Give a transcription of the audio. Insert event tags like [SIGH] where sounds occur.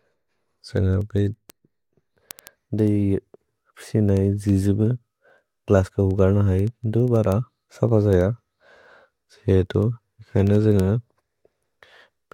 [HESITATION] से न बै दै प्रिसि नै जिजिब् ग्लस् क उकर् न है। दु बर सप जगन्ध्। से तो ऐन जिन्गन्